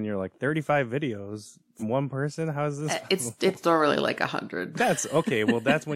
you're like 35 videos from one person. How's this? Eh, possible? It's it's normally like a hundred. That's okay. Well, that's when